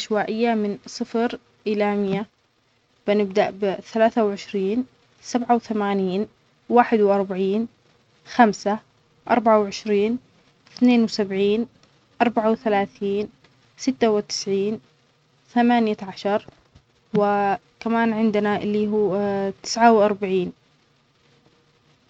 عشوائيه من صفرالي ميه بنبدا ب ثلاثه و عشرين ، سبعه و ثمانين، واحد واربعين ،خمسه ،اربعه وعشرين ،إثنين وسبعين ،اربعه وثلاثين، سته و تسعين، ثمانيه عشر وكمان عندنا اللي هو تسعه واربعين